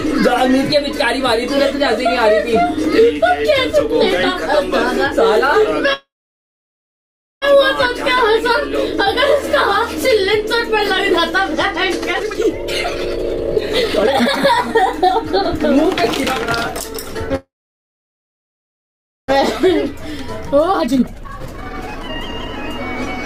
जानबूझ के पिचकारी मारी तूने तो जैसे नहीं आ रही थी साला मैं हुआ सच का हसन अगर इसका हाथ चिल्ले चोट तो पर लग जाता मैं oh god!